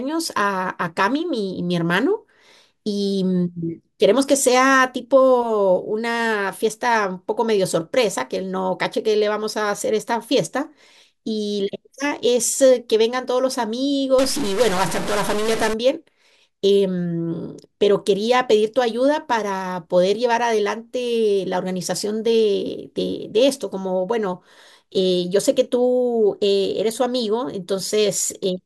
cumpleaños a, a Cami, mi, mi hermano, y mm, queremos que sea tipo una fiesta un poco medio sorpresa, que él no cache que le vamos a hacer esta fiesta. Y la idea es eh, que vengan todos los amigos y bueno, va a estar toda la familia también. Em, pero quería pedir tu ayuda para poder llevar adelante la organización de, de- de esto. Como, bueno, eh, yo sé que tú eh, eres su amigo, entonces eh,